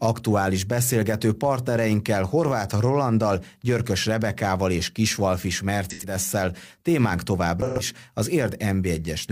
aktuális beszélgető partnereinkkel Horváth Rolanddal, Györkös Rebekával és Kisvalfis Mercedessel. Témánk továbbra is az Érd MB1-es